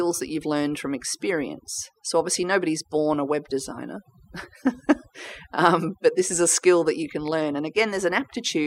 that you've learned from experience. So, obviously, nobody's born a web designer, um, but this is a skill that you can learn. And again, there's an aptitude